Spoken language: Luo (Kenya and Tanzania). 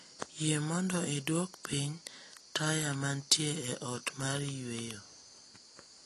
Yie mondo iduok piny taya mantie e ot mar yweyo